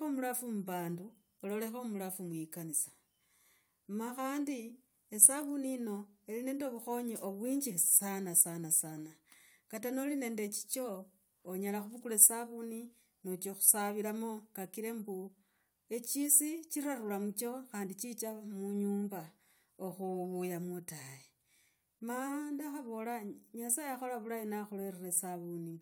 mulafu muvanduu, ololokhe mulafu muikanisa. Ma khandi esavuni yino eli nende ovukhonyi ovwinji sana sana sana. Kata noli nende chichoo onyela khuvukula esavuni nocha khusaviramo kakire mbu echisi chirarula muchoo khandi chichaa munyumba okhuvuyamo tawe. Maa ndakhavola ndi nyasaye yakhola vulayi nakhurela esavuni mbu.